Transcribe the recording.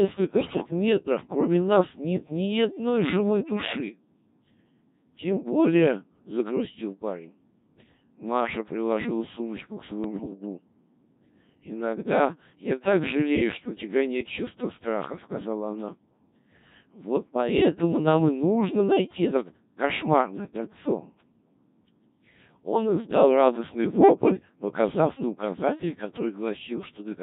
несколько сот метров, кроме нас, нет ни одной живой души!» «Тем более», — загрустил парень. Маша приложила сумочку к своему лбу. «Иногда я так жалею, что у тебя нет чувства страха», — сказала она. «Вот поэтому нам и нужно найти этот кошмарный аттракцион». Он издал радостный вопль, показав на указатель, который гласил, что до